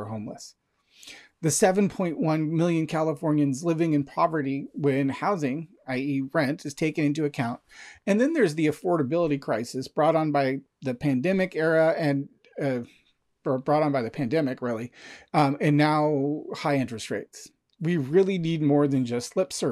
are homeless. The 7.1 million Californians living in poverty when housing, i.e., rent, is taken into account. And then there's the affordability crisis brought on by the pandemic era and uh, brought on by the pandemic, really, um, and now high interest rates. We really need more than just lip